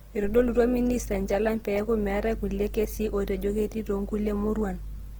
Eitodolutua ministri enchalan pee eku meetai kulie kesii otejo ketii too nkulie muruan